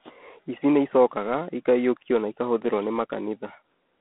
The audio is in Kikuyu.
ici nĩicokaga ikaiyũkio na kũhũthirwo nĩ makanitha